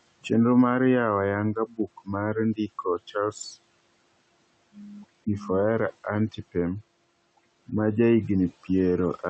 Chendro mar yao ayanga buk mar ndiko Charles Pfori Antipem majahigni piero